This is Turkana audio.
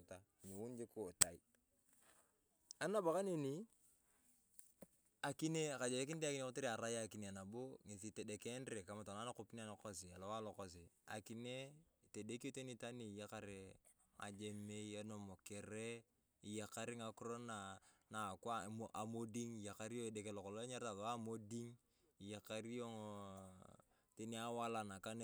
inyeuni jik kiutai. Ani nabo kaneni, kajokinit ayong akinee kotere arai akinee ng’esi itedekenere kamaa tokona anakopin anakosi itedeki tani itwaan ni eyakare ng’ajemei, enomokere, eyakar ng’akiro na akwaan amoding, edeke lo kolong anyaritaa amoding, eyakar yong teni awala na